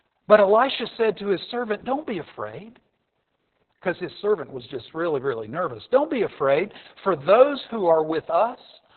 But Elisha said to his servant, Don't be afraid, because his servant was just really, really nervous. Don't be afraid, for those who are with us